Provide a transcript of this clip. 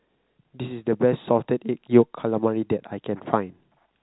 this is the best Salted Egg Yolk Calamari that I can find